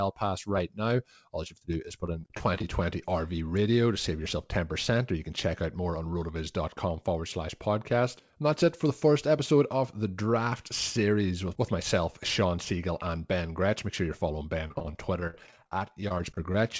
pass right now. All you have to do is put in 2020 RV Radio to save yourself 10%, or you can check out more on rotoviz.com forward slash podcast. And that's it for the first episode of the draft series with, with myself, Sean Siegele, and Ben Gretch. Make sure you're following Ben on Twitter at yards per Gretch.